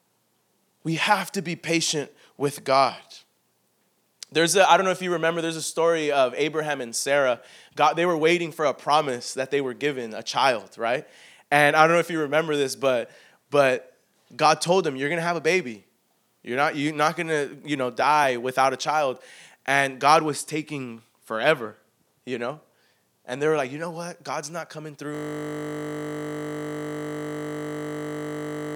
We have to be patient with God. There's a, I don't know if you remember, there's a story of Abraham and Sarah. God, they were waiting for a promise that they were given, a child, right? And I don't know if you remember this, but but God told them, You're gonna have a baby. You're not you're not gonna, you know, die without a child. And God was taking forever, you know? And they were like, you know what? God's not coming through.